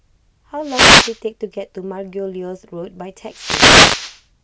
how long does it take to get to Margoliouth Road by taxi